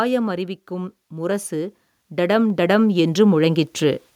அபாயம் அறிவிக்கும் முரசு டடம் டடம் என்று முழங்கிற்று.